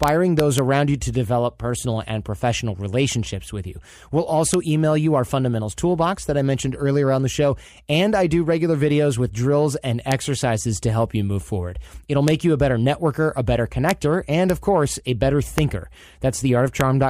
inspiring those around you to develop personal and professional relationships with you. We'll also email you our fundamentals toolbox that I mentioned earlier on the show. And I do regular videos with drills and exercises to help you move forward. It'll make you a better networker, a better connector, and of course, a better thinker. That's theartofcharm.com